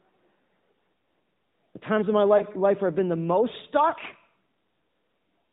The times in my life where I've been the most stuck,